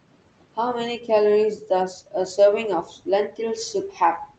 How Many Calories Does A Serving of Lentil Soup Have